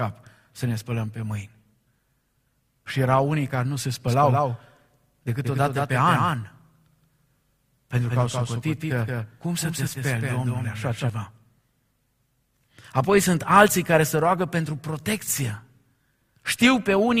cap să ne spălăm pe mâini. Și erau unii care nu se spălau decât o dată pe an, pentru că au socotit că cum să te speli, Domnule, așa ceva. Apoi sunt alții care se roagă pentru protecție. Știu pe unii